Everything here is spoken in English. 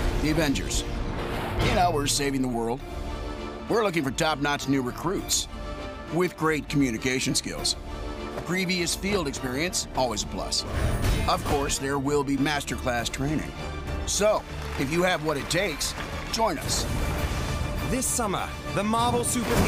the Avengers. You know, we're saving the world. We're looking for top notch new recruits with great communication skills. Previous field experience, always a plus. Of course, there will be masterclass training. So, if you have what it takes, join us. This summer, the Marvel superheroes